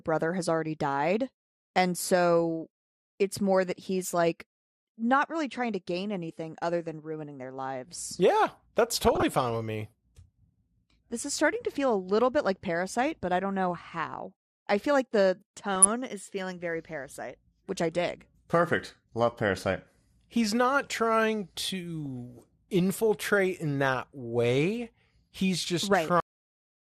brother has already died, and so it's more that he's like not really trying to gain anything other than ruining their lives. Yeah, that's totally fine with me. This is starting to feel a little bit like Parasite, but I don't know how. I feel like the tone is feeling very Parasite, which I dig. Perfect. Love Parasite. He's not trying to infiltrate in that way. He's just right.